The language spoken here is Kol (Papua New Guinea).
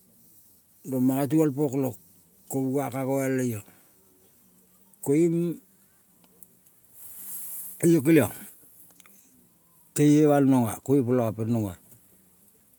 rong manga tvelv oklok ko munga ka ngoial leio. Koiung io keliong teio ma nonga, kuepola pel nonga,